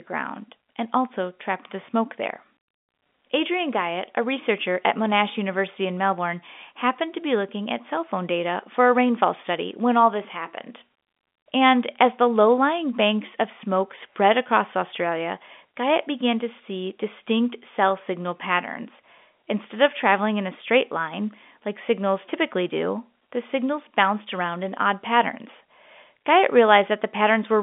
ground and also trapped the smoke there. Adrian Guyot, a researcher at Monash University in Melbourne, happened to be looking at cell phone data for a rainfall study when all this happened. And as the low lying banks of smoke spread across Australia, Guyot began to see distinct cell signal patterns. Instead of traveling in a straight line, like signals typically do, the signals bounced around in odd patterns. Guyot realized that the patterns were